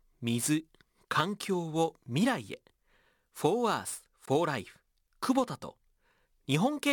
水環境を未来へフォーアースフォーライフ久保田と日本経